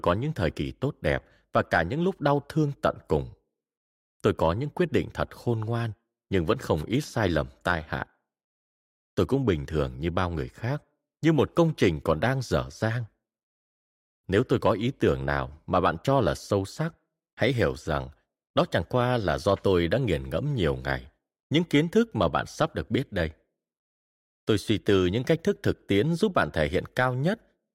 có những thời kỳ tốt đẹp và cả những lúc đau thương tận cùng. Tôi có những quyết định thật khôn ngoan, nhưng vẫn không ít sai lầm tai hại. Tôi cũng bình thường như bao người khác, như một công trình còn đang dở dang. Nếu tôi có ý tưởng nào mà bạn cho là sâu sắc, hãy hiểu rằng đó chẳng qua là do tôi đã nghiền ngẫm nhiều ngày. Những kiến thức mà bạn sắp được biết đây tôi suy tư những cách thức thực tiễn giúp bạn thể hiện cao nhất